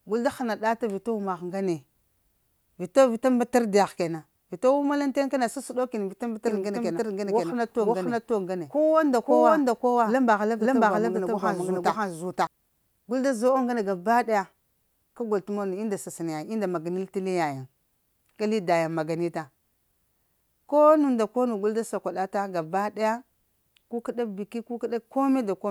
gul da həna ta vita wumagh ŋgane, vit vita mbatardiyagh ke nan, vita wawumal kana sasəɗo kin vita mbatardi ŋgana kenan guka həna t'og ŋgane kowa nda kowe lambagh labta da tabga wuma ŋgane guhaŋ da zute gul da zot og ŋgane gabaɗaya, ka gol t'mog unda sa səna yayi, unda maganil ta li yayiŋ. Ka li dayiŋ maganita, ko nu nda konu gul da sakwaɗata gabadaya kukəɗa bika kukəda koma nda